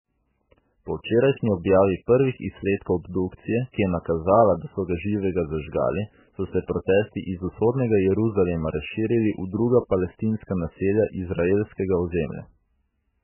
Po včerajšnji objavi prvih izsledkov obdukcije, ki je nakazala, da so ga živega zažgali, so se protesti iz vzhodnega Jeruzalema razširili v druga palestinska naselja izraelskega ozemlja.